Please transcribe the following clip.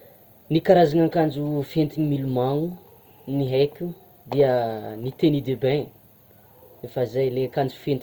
Ny karazana akanjo fentina milomano ny haiko dia le tenue de bain e! efa zay akanjo fentina